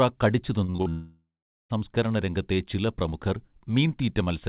കടിച്ചു തിന്നു കൊണ്ട് സംസ്ക്കരണ രംഗത്തെ ചില പ്രമുഖർ മീൻതീറ്റ മത്സരം